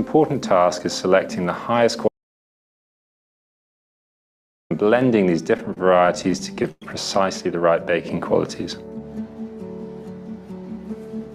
important task is selecting the highest quality and blending these different varieties to give precisely the right baking qualities.